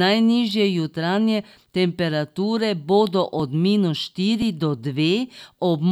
Najnižje jutranje temperature bodo od minus štiri do dve, ob